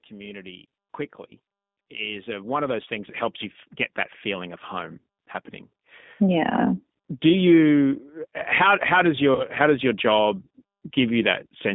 community quickly is a, one of those things that helps you f- get that feeling of home happening. Yeah. Do you how how does your how does your job give you that sense